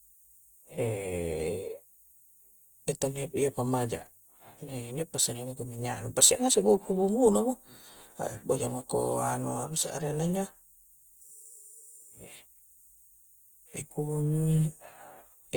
tania iya pammaja maing injo passadia mko minyya nu passadia ngasek bumbu-bumbu nu mo akboja mako anu apasse areng na injo kunyi'